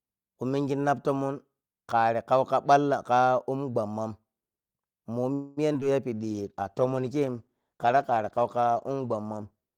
khu mengi nap tonon kari kau ka ballla ka umghmman mbomi yaddo yapidi a tomon khei kara kari kau ka unghanan